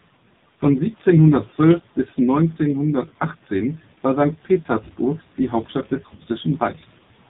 Von siebzehnhundertzwölf bis neunzehnhundertachtzehn war Sankt Petersburg die Hauptstadt des Russischen Reichs.